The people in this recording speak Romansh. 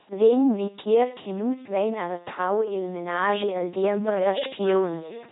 Vegn vitier che nus vein adattau il menaschi al diember da skiunzs.